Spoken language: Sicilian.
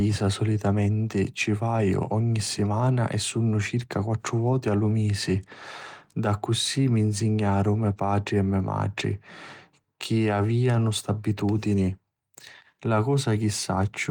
spisa solitamenti ci vaiu ogni simana e sunnu circa quattru voti a lu misi. d'accussì mi nsignaru me patri e me matri chi avianu st'abutudini. La cosa chi sacciu